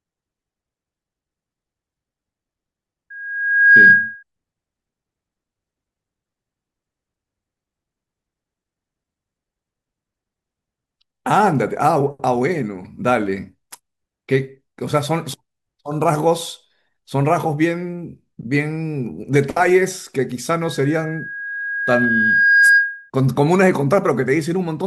sí. Ándate, ah, bu- ah, bueno, dale. Que, o sea, son, son rasgos, son rasgos bien, bien detalles que quizá no serían tan con- comunes de contar, pero que te dicen un montón